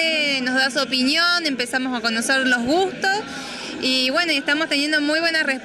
nos da su opinión, empezamos a conocer los gustos y bueno, estamos teniendo muy buenas